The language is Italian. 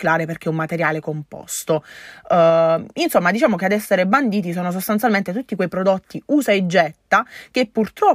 riciclare perché è un materiale composto. Uh, insomma, diciamo che ad essere banditi sono sostanzialmente tutti quei prodotti usa e getta scritta che purtroppo